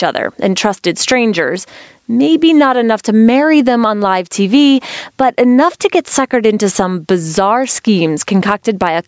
other and trusted strangers. Maybe not enough to marry them on live TV, but enough to get suckered into some bizarre schemes concocted by a